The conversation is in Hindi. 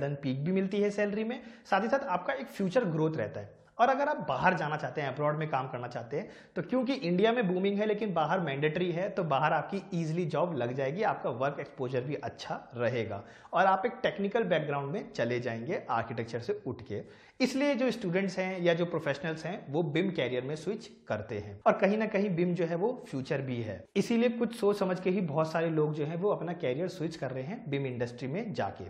सडन पीक भी मिलती है सैलरी में साथ ही साथ आपका एक फ्यूचर ग्रोथ रहता है और अगर आप बाहर जाना चाहते हैं अब्रॉड में काम करना चाहते हैं तो क्योंकि इंडिया में बूमिंग है लेकिन बाहर मैंडेटरी है तो बाहर आपकी ईजिली जॉब लग जाएगी आपका वर्क एक्सपोजर भी अच्छा रहेगा और आप एक टेक्निकल बैकग्राउंड में चले जाएंगे आर्किटेक्चर से उठ के इसलिए जो स्टूडेंट्स हैं या जो प्रोफेशनल्स हैं वो बिम कैरियर में स्विच करते हैं और कहीं ना कहीं बिम जो है वो फ्यूचर भी है इसीलिए कुछ सोच समझ के ही बहुत सारे लोग जो है वो अपना कैरियर स्विच कर रहे हैं बिम इंडस्ट्री में जाके